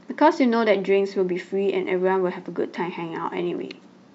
because you know that drinks will be free and everyone will have a good time hanging out anyway